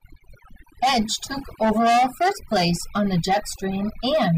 Edge took overall first place on the Jetstream and